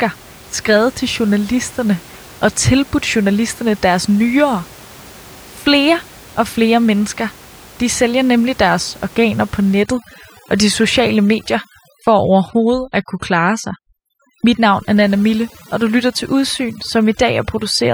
skrevet til journalisterne og tilbudt journalisterne deres nyere. Flere og flere mennesker, de sælger nemlig deres organer på nettet og de sociale medier for overhovedet at kunne klare sig. Mit navn er Nana Mille, og du lytter til Udsyn, som i dag er produceret